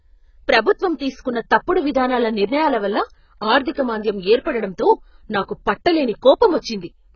ప్రభుత్వం తీసుకున్న తప్పుడు విధాన నిర్ణయాల వల్ల ఆర్ధిక మాంద్యం ఏర్పడటంతో నాకు పట్టలేని కోపం వచ్చింది.